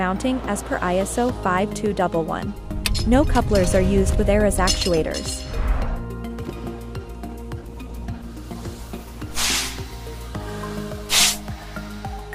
mounting as per ISO 5211. No couplers are used with Aira's actuators.